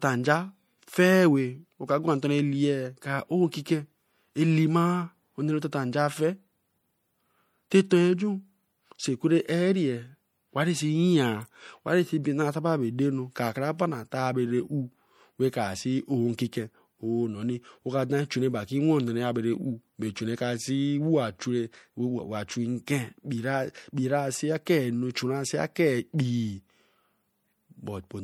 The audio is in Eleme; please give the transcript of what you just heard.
Tata nja fe weh. Eka gwan nton ra lee ya, kra owe nkiken a leema oneē ray tata nja fe tate ajun sai ku erri ye, ra see ye mai. why ra see bina bada abere dey nu ka kra bana tra bere oou weeh kra see owe nkiken owe nonii. nonne